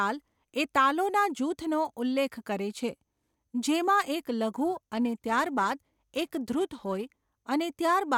તાલ એ તાલોના જૂથનો ઉલ્લેખ કરે છે જેમાં એક લઘુ અને ત્યારબાદ એક ધૃત હોય અને ત્યાર